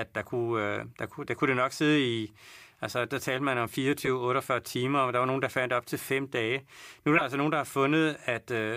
at der kunne, øh, der kunne, der kunne det nok sidde i... Altså, der talte man om 24-48 timer, og der var nogen, der fandt op til 5 dage. Nu er der altså nogen, der har fundet, at øh,